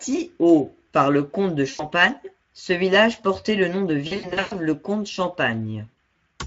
au par le comte de Champagne, ce village portait le nom de Ville-Neuve-le-Comte-Champagne.